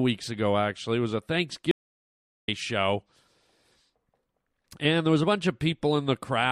weeks ago, actually. It was a Thanksgiving Day show. And there was a bunch of people in the crowd,